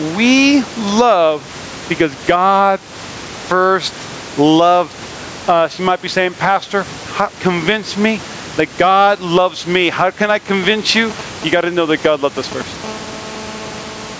We love because God first loved us. Uh, you might be saying, Pastor, how, convince me that God loves me. How can I convince you? You got to know that God loved us first.